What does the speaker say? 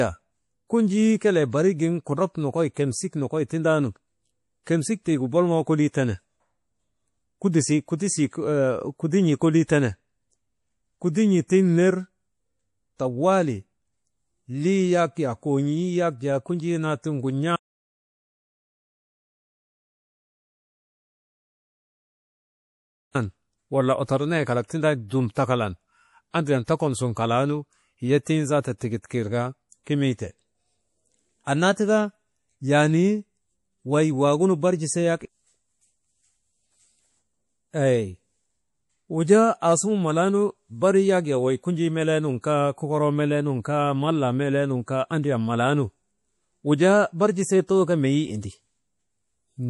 jaa kunjii kelee barigin kodrok nokoy, komsik nokoy tindaanu, kemsik tiigu bolŋoo kolii tene « hesitation» kudon̰ii kolii tene, kudon̰ii tiŋ ner tawaali, lii yak jaa, kon̰ii yak jaa kunjii naa tiŋgu n̰aaman waanan, wala otornayek kalak tindak dum takalan andrian tokom sun kalaanu hiya tiŋ zaata tikit tirka kimiite. Annaa tika yaani wey waagunu barjisee yak ey. Wujaa aasuŋun malaanu barii yak jaa wey kunjii melee nun kaa, kokoroo melee nun kaa, malaa melee nun kaa, andriyan malaanu wujaa barjisee too kaa meyii indi,